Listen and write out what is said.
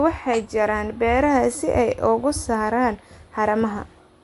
waxay jaraan beeraha si ay uga saaraan haramaha.